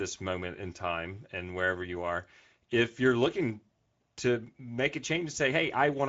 this moment in time and wherever you are, if you're looking to make a change and say, "Hey, I want